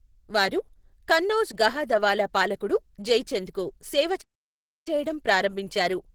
వారు కన్నౌజ్ గహాదవాలా పాలకుడు జైచంద్ కు సేవచేయడం ప్రారంభించారు.